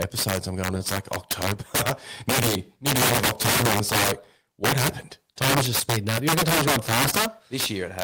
episodes. I'm going, it's like October near the near the end of October, and it's like, what happened? Time is just speeding up. You reckon time's going faster? This year it